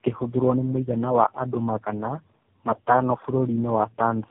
rũhũthĩrĩtwo nĩ mũigana wa andũmagana matano bũrũrinĩ waTanzania